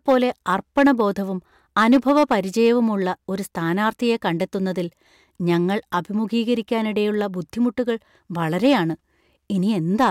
അർപ്പണബോധവും അനുഭവപരിചയവുമുള്ള ഒരു സ്ഥാനാർത്ഥിയെ കണ്ടെത്തുന്നതിൽ ഞങ്ങൾ അഭിമുഖീകരിക്കാനിടയുള്ള ബുദ്ധിമുട്ടുകൾ വളരെയാണ്. ഇനി എന്താകുമോ?